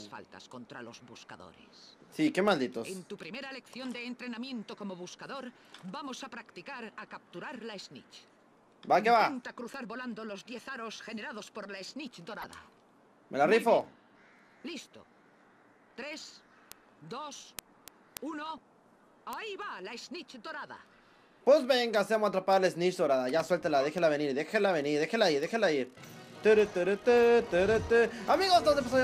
faltas contra los buscadores. Sí, qué malditos. En tu primera lección de entrenamiento como buscador, vamos a practicar a capturar la snitch. Va que va. Intenta cruzar volando los 10 aros generados por la snitch dorada. Me la rifo. Listo. 3 2 1 Ahí va la snitch dorada. Pues venga, seamos atrapar al Snitch dorada. Ya suéltela, déjela venir, déjela venir, déjela ir, déjela ir. Amigos, dos episodios